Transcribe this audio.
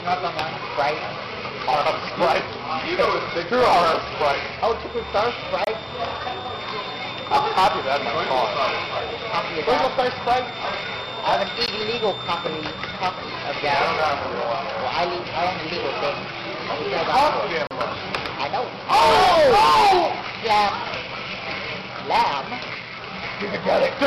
Ragnarok Online sprite. RF sprite. You know it's big. True RF sprite. Oh, it's a star sprite. I'll copy that in my car. Copy that. Star sprite. I'm an illegal company, company of that. Well, I, leave, I own illegal things. I, I know. Oh! oh! Yeah. Lamb. Psychedelic.